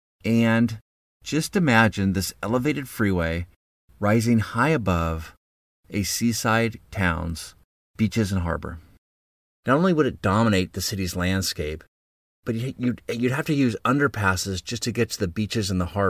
and just imagine this elevated freeway rising high above a seaside town's beaches and harbor. Not only would it dominate the city's landscape, but you'd, you'd have to use underpasses just to get to the beaches and the